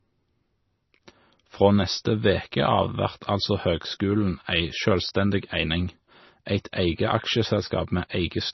Frå neste veke av vert altså høgskulen ei sjølvstendig eining, eit eige aksjeselskap med eige